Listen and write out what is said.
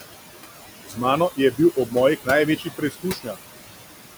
Z mano je bil ob mojih največjih preizkušnjah.